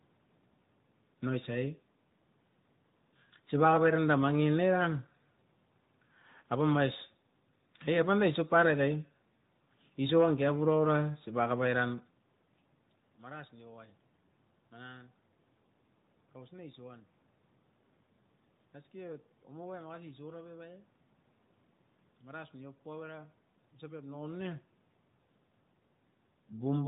Nao osai sipaka pai ran da mangin neian, apum ais ai apan ai isop parait ai isop wan kekepum roura sipaka pai ran maras nio ai. Nangan aus ne iso wan, aste ot omokan wagi isogoro pipai e maras neop oi vera isop paup noam ne, boom